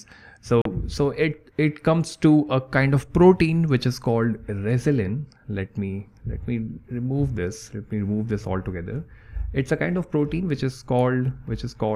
so so it it comes to a kind of protein which is called resilin let me let me remove this let me remove this altogether it's a kind of protein which is called which is called